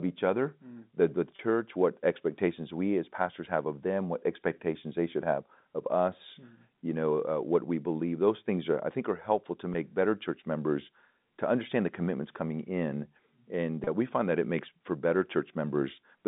each other, mm. the, the church, what expectations we as pastors have of them, what expectations they should have of us, mm. you know, uh, what we believe. Those things are, I think, are helpful to make better church members to understand the commitments coming in. And uh, we find that it makes for better church members.